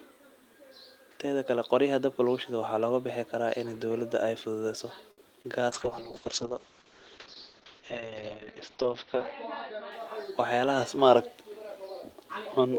tedha kale qoryaha dabka lagu shiido waxa loga bixi kara inay dowlada fududeso gas waax lagu gaarsado en stove ka ,waax yalahas maarakte oo